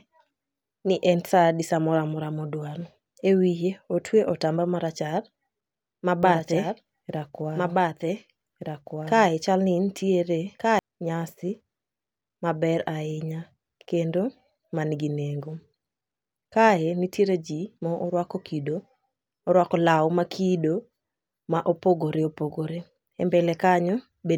ni en sadi, sa mora mora modwaro. E wiye otwe otamba marachar ma bathe rakwaro, kae chal ni nitiere nyasi maber ahinya kendo manigi nengo. Kae nitiere ji ma orwako law ma kido ma opogore opogore.E mbele kanyo be